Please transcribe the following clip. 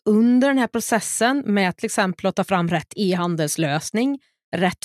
under den här processen med till exempel att ta fram rätt e-handelslösning, rätt